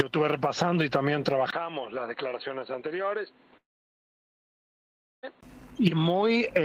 estuve repasando y también trabajamos las declaraciones anteriores y muy